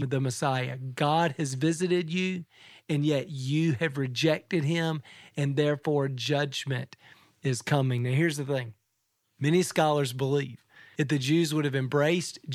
the Messiah. God has visited you, and yet you have rejected him, and therefore judgment is coming. Now, here's the thing many scholars believe that the Jews would have embraced